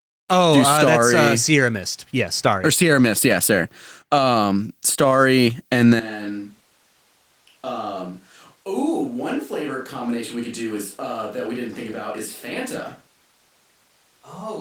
oh uh, uh, starry. that's uh, sierra mist yeah starry or sierra mist yeah sir um starry and then um ooh one flavor combination we could do is uh that we didn't think about is fanta Oh